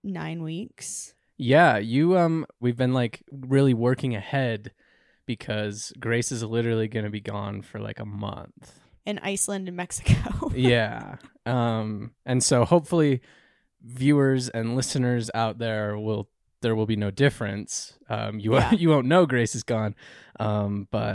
9 weeks. Yeah, you um we've been like really working ahead because Grace is literally going to be gone for like a month in Iceland and Mexico. yeah. Um, and so hopefully viewers and listeners out there will there will be no difference. Um, you yeah. you won't know Grace is gone. Um,